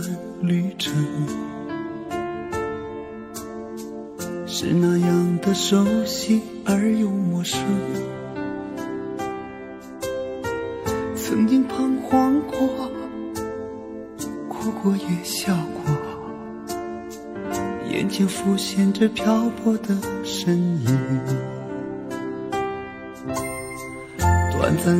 旅程，是那样的熟悉而又陌生。曾经彷徨过，哭过也笑过，眼前浮现着漂泊的身影。短